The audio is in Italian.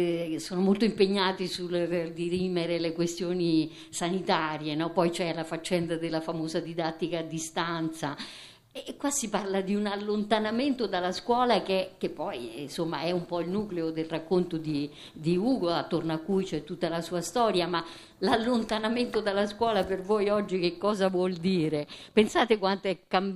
sono molto impegnati sul dirimere le questioni sanitarie, no? poi c'è la faccenda della famosa didattica a distanza, e qua si parla di un allontanamento dalla scuola che, che poi insomma, è un po' il nucleo del racconto di, di Ugo, attorno a cui c'è tutta la sua storia, ma l'allontanamento dalla scuola per voi oggi che cosa vuol dire? Pensate quanto è